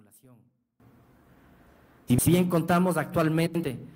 acumulación. Si bien contamos actualmente